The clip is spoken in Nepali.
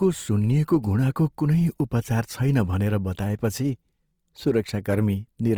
सुन्निएको घुँडाको कुनै उपचार छैन भनेर बताएपछि सुरक्षाकर्मी